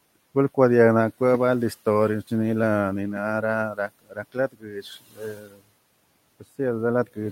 Golkwadiana kwabalestore chnila ninara ra- rakladguixll resiela latgullaa